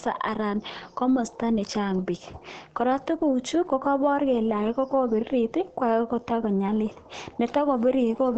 anan kamasta nechang beek. Kora tuguchu kokaipor kole ake kokapirirt ko ake kotakonyalil, ne toko pirir koparu